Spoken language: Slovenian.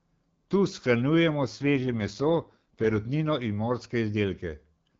Tu shranjujemo sveže meso, perutnino in morske izdelke.